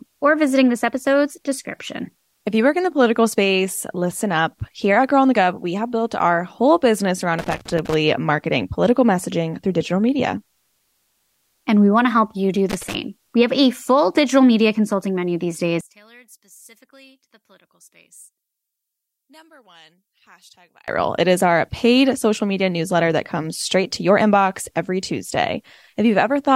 or visiting this episode's description. If you work in the political space, listen up. Here at Girl on the Gov, we have built our whole business around effectively marketing political messaging through digital media. And we want to help you do the same. We have a full digital media consulting menu these days tailored specifically to the political space. Number one, hashtag viral. It is our paid social media newsletter that comes straight to your inbox every Tuesday. If you've ever